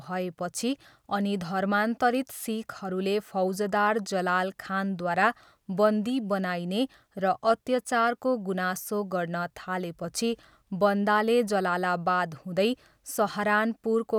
भएपछि अनि धर्मान्तरित सिखहरूले फौजदार जलाल खानद्वारा बन्दी बनाइने र अत्याचारको गुनासो गर्न थालेपछि, बन्दाले जलालाबाद हुँदै सहारनपुरको